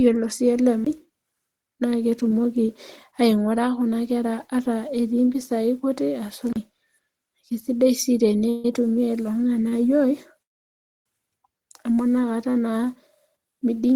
iyiolo sii ele marei naa ketumoki aingura Kuna kera ata etii mpisai kutu ashu kisidai sii teneitumia ilo nganayiooi amu inakata naa midingie